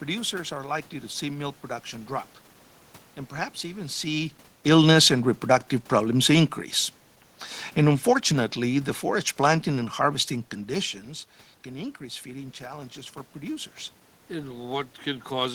producers are likely to see milk production drop and perhaps even see illness and reproductive problems increase. And unfortunately, the forage planting and harvesting conditions can increase feeding challenges for producers. And what can cause